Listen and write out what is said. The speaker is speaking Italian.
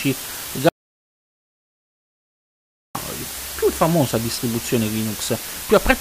la più famosa distribuzione Linux, più